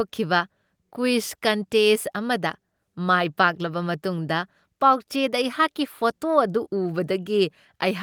ꯄꯥꯡꯊꯣꯛꯈꯤꯕ quiz contest ꯑꯃꯗ ꯃꯥꯏ ꯄꯥꯛꯂꯕ ꯃꯇꯨꯡꯗ ꯄꯥꯎꯆꯦꯗ ꯑꯩꯍꯥꯛꯀꯤ ꯐꯣꯇꯣ ꯑꯗꯨ ꯎꯕꯗꯒꯤ ꯑꯩꯍꯥꯛ